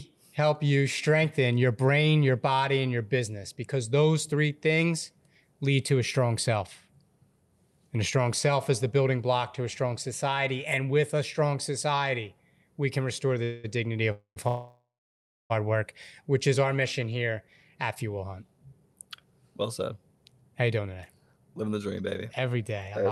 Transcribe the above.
help you strengthen your brain, your body, and your business because those three things lead to a strong self. And a strong self is the building block to a strong society. And with a strong society, we can restore the dignity of hard work, which is our mission here at Few Will Hunt. Well said. How you doing today? Living the dream, baby. Every day. I yes,